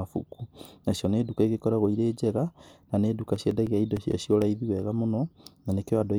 mabũku. Nacĩo nĩ nduka ĩgikoragwo ĩrĩ njega, na nĩ ndũka cĩendagia ĩndo cĩacĩo raĩthi wega muno, na nĩkio andũ